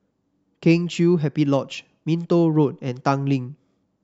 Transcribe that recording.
Kheng Chiu Happy Lodge Minto Road and Tanglin